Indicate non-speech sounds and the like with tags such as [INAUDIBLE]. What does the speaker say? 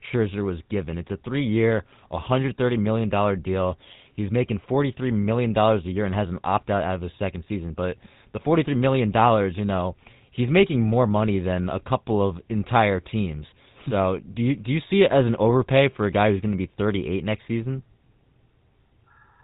Scherzer was given. It's a three year, $130 million deal. He's making $43 million a year and has an opt out out of his second season. But the $43 million, you know, he's making more money than a couple of entire teams. [LAUGHS] So do you, do you see it as an overpay for a guy who's going to be 38 next season?